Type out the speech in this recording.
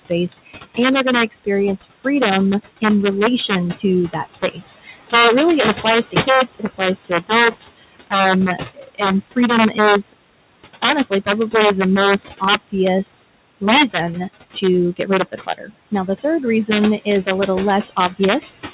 space, and they're going to experience freedom in relation to that space. So it really it applies to kids, it applies to adults, um, and freedom is honestly probably the most obvious reason to get rid of the clutter. Now, the third reason is a little less obvious,